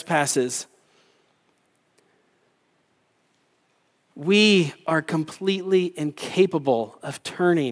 trespasses. We are completely incapable of turning